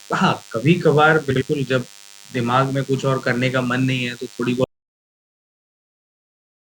हाँ कभी कभार बिल्कुल जब दिमाग में कुछ और करने का मन नहीं है तो थोड़ी बहुत